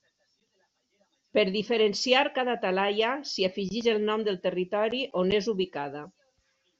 Per diferenciar cada talaia s'hi afegeix el nom del territori on és ubicada.